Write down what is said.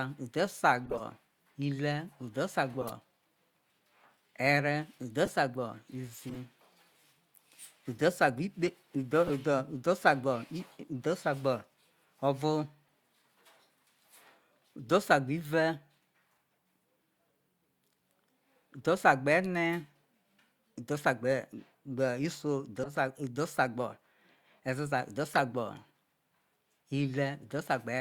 udhosa gbo ile udhosa gbo ere udhosa gbo izi udhosa gbe ikpe udho udho udhosa gbo udhosa gbo ene udhosa gbe iso udhosa gbo ezeza udhosa gbo ile udhosa